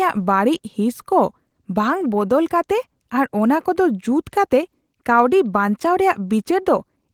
ᱨᱮᱭᱟᱜ ᱵᱟᱹᱲᱤᱡ ᱦᱤᱸᱥᱠᱚ ᱵᱟᱝ ᱵᱚᱫᱚᱞ ᱠᱟᱛᱮ ᱟᱨ ᱚᱱᱟ ᱠᱚᱫᱚ ᱡᱩᱛ ᱠᱟᱛᱮ ᱠᱟᱹᱣᱰᱤ ᱵᱟᱧᱪᱟᱣ ᱨᱮᱭᱟᱜ ᱵᱤᱪᱟᱹᱨ ᱫᱚ